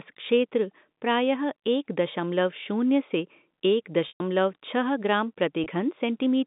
क्षेत्र प्रायः एक दशमलव शून्य से एक दशमलव छ ग्राम प्रतिघन सेंटीमीटर